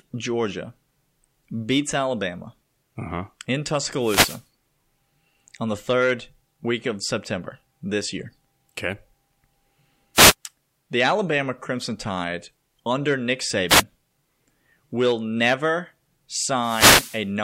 Georgia beats Alabama uh-huh. in Tuscaloosa on the third week of September this year, okay, the Alabama Crimson Tide under Nick Saban will never sign a number